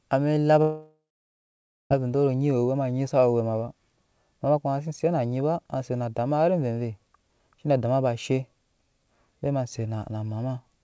de anyi wo owɛ ma onyisa we owɛ ma ba ma kuma ba se zet na nyi maa set na ada ma hari amvei vei shine adama ba she se ma set na amama